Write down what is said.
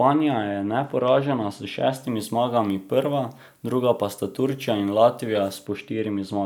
Španija je neporažena s šestimi zmagami prva, drugi pa sta Turčija in Latvija s po štirimi